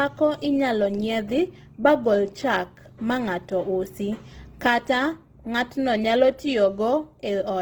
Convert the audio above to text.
dhako inyalo nyiedhi bagol chak ma ng'ato usi kata ng'atno nyalo tiyogo eode.